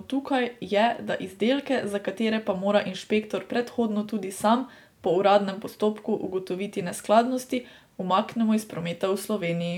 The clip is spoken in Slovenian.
tukaj, je, da izdelke, za katere pa mora inšpektor predhodno tudi sam, po uradnem postopku, ugotoviti neskladnosti, umaknemo iz prometa v Sloveniji.